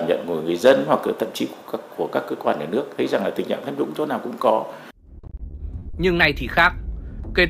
nhận của người dân hoặc thậm chí của các, của các cơ quan nhà nước thấy rằng là tình trạng tham nhũng chỗ nào cũng có. Nhưng này thì khác. Kể